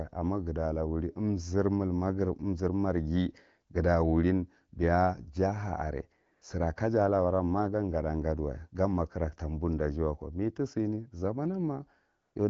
amma ga ta wuri umzuri indima giri, umzur marghi ga ta wurin beya ja ha are sir aka ja labara ma gan ga da gadiwa kiraghu ta boud tage wa ko, me tisane zaman nanma yau